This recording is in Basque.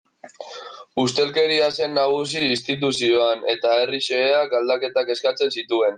Ustelkeria zen nagusi instituzioan eta herri xeheak aldaketak eskatzen zituen.